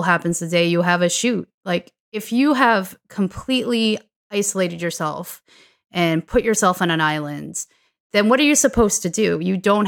happens the day you have a shoot. Like if you have completely isolated yourself and put yourself on an island, then what are you supposed to do? You don't